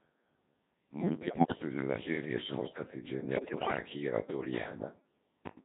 Molti mostri della serie sono stati disegnati da Akira Toriyama.